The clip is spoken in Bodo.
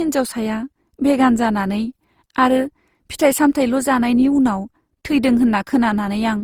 हिन्जावसाया भेगान जानानै आरो फिथाइ सामथाइल' जानायनि उनाव थैदों होन्ना खोनानानै आं